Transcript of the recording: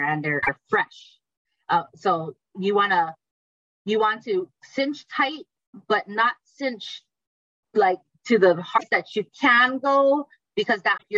and they're they're fresh. Uh, so you want to you want to cinch tight, but not cinch like to the hardest that you can go, because that